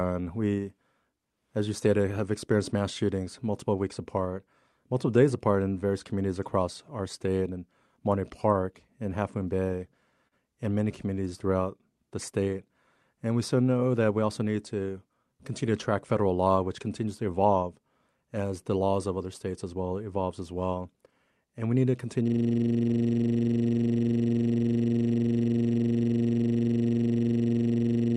done. We, as you stated, have experienced mass shootings multiple weeks apart, multiple days apart in various communities across our state and Monterey Park and Half Moon Bay and many communities throughout the state. And we still know that we also need to continue to track federal law, which continues to evolve as the laws of other states as well evolves as well. And we need to continue